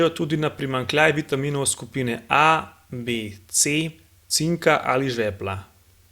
tudi na primanjkljaj vitaminov skupine A, B, C, cinka ali žvepla.